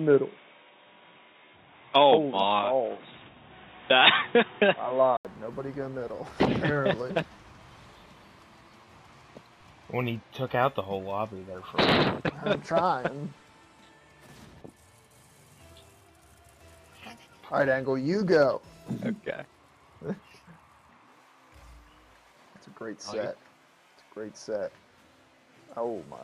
middle. Oh Holy my. Balls. I lied. Nobody go middle, apparently. When he took out the whole lobby there for I'm trying. Alright, Angle, you go. Okay. That's a great oh, set. It's a great set. Oh my